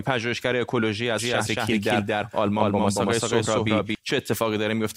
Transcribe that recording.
پژوهشگر اکولوژی از شهر کیل در آلمان با مساق سهرابی چه اتفاقی داره میفته